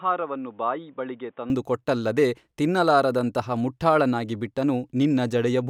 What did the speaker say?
ಆಹಾರವನ್ನು ಬಾಯಿ ಬಳಿಗೆ ತಂದು ಕೊಟ್ಟಲ್ಲದೆ ತಿನ್ನಲಾರದಂತಹ ಮುಠ್ಠಾಳನಾಗಿ ಬಿಟ್ಟನು ನಿನ್ನ ಜಡೆಯ